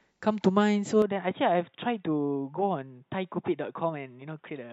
come to mind so that actually I've tried to go on Thai cupid dot com and you know create